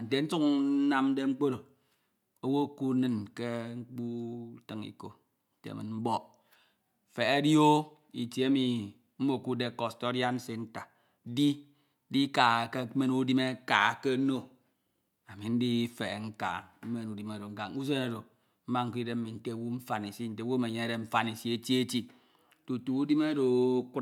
nte nsuk nnamde mkpo oro. owu ekuud inñ ke mkpo utin iko ete mbọk feke dioooo itie emi mmo ekuudde custodian centre, di dika kemen udime ka ke no. Ami ndifehe nka, mmen udime oro nka, ke usen oro mma nkud idem mmu nte owu mfanisi, nte owu enyenede mfanisi eti eti. Tutu udime oro akura